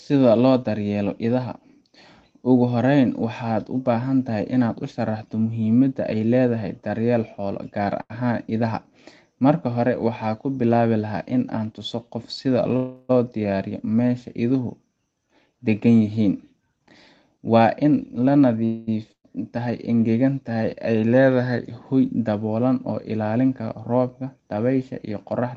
sida loo daryeelo idaha, ugu horreyn waxaad u baahan tahay inaad u sharaxdo muhiimada ay leedahay daryeelka xoolaha, gaar ahaan idaha. Marka hore, waxaan ku bilaabi lahaa in aan tuso qofka sida loo diyaariyo meesha ay iduhu deggan yihiin waa in ay nadiif tahay, engegan tahay oo ay leedahay hoy daboolan oo ka ilaalin kara roobka, dabaysha iyo qorraxda